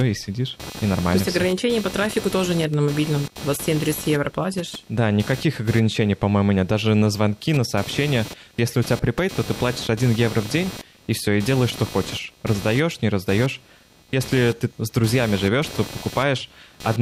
и сидишь, и нормально. То есть все. ограничений по трафику тоже нет на мобильном? 27-30 евро платишь. Да, никаких ограничений, по-моему, нет. Даже на звонки, на сообщения. Если у тебя припей, то ты платишь 1 евро в день, и все, и делаешь, что хочешь. Раздаешь, не раздаешь. Если ты с друзьями живешь, то покупаешь одну